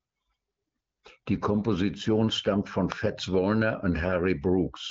Die Komposition stammt von Fats Waller und Harry Brooks.